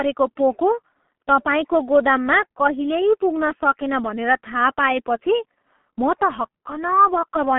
गरेको पोको तपाईँको गोदाममा कहिल्यै पुग्न सकेन भनेर थाहा पाएपछि म त हक्क न बक्क बनेँ।